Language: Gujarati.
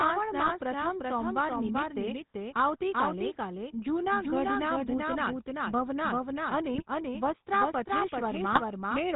શ્રાવણ માસના પ્રથમ સોમવાર નિમિત્તે, આવતીકાલે જૂનાગઢના ભુતનાથ, ભવનાથ અને વસ્ત્રા પથેશ્વરમાં મેળો